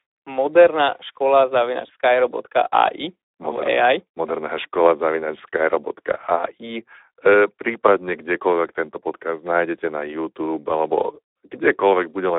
moderná škola zavinač skyro.ai. Moderná, AI. moderná škola zavinač skyro.ai. E, prípadne kdekoľvek tento podcast nájdete na YouTube alebo kdekoľvek bude len